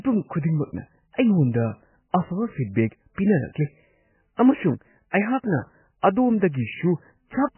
ꯃꯤꯄꯨꯝ ꯈꯨꯗꯤꯡꯃꯛꯅ ꯑꯩꯉꯣꯟꯗ ꯑꯐꯕ ꯐꯤꯗꯕꯦꯛ ꯄꯤꯅꯔꯛꯂꯤ ꯑꯃꯁꯨꯡ ꯑꯩꯍꯥꯛꯅ ꯑꯗꯣꯝꯗꯒꯤꯁꯨ ꯆꯞ